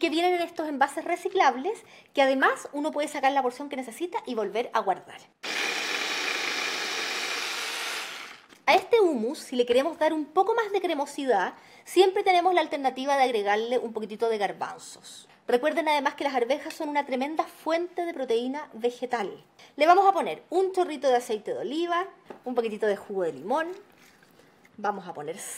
que vienen en estos envases reciclables, que además uno puede sacar la porción que necesita y volver a guardar. A este hummus, si le queremos dar un poco más de cremosidad, siempre tenemos la alternativa de agregarle un poquitito de garbanzos. Recuerden además que las arvejas son una tremenda fuente de proteína vegetal. Le vamos a poner un chorrito de aceite de oliva, un poquitito de jugo de limón, vamos a poner